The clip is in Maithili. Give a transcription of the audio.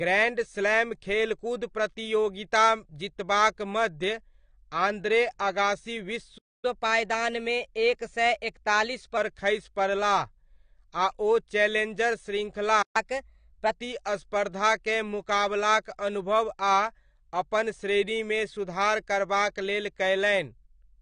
ग्रैण्ड स्लैम खेलकूद प्रतियोगिता जितबाक मध्य आन्द्रे अगासी विश्व पायदानमे एक सय एकतालीसपर खसि पड़लाह आ ओ चैलेञ्जर श्रृङ्खलाक प्रतिस्पर्धाकेँ मुकाबलाक अनुभव आ अपन श्रेणीमे सुधार करबाक लेल कयलनि।